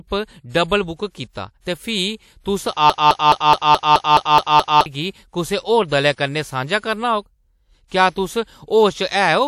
Trip double book कीता ते फ्ही तुस गी कुसै होर दल दे कन्नै सांझा करना होग। क्या तुस होश च है ओ?